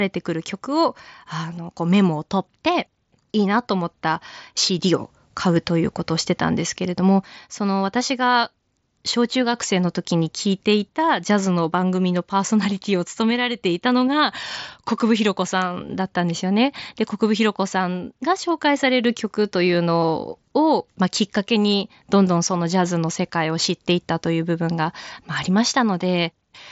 れてくる曲を、あの、こうメモを取って、いいなと思った CD を買うということをしてたんですけれども、その私が小中学生の時に聞いていたジャズの番組のパーソナリティを務められていたのが国分ひろ子さんだったんですよね。で、国分ひろ子さんが紹介される曲というのを、まあ、きっかけにどんどんそのジャズの世界を知っていったという部分が、まあ、ありましたので、